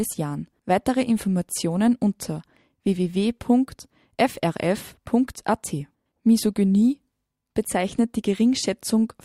Jahn. Weitere Informationen unter www.frf.at. Misogynie bezeichnet die Geringschätzung,